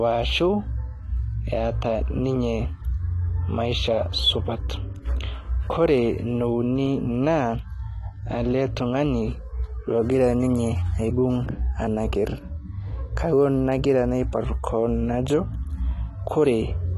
washu eata ninye maisha supat, Kore neuni naa ale tungani logira ninye aibug anaker kawuon nagira naipar koon najo kore